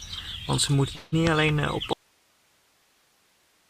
Want ze moeten niet alleen eh, op pad